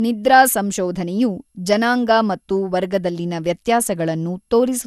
ನಿದ್ರಾ ಸಂಶೋಧನೆಯು ಜನಾಂಗ ಮತ್ತು ವರ್ಗದಲ್ಲಿನ ವ್ಯತ್ಯಾಸಗಳನ್ನು ತೋರಿಸುತ್ತದೆ.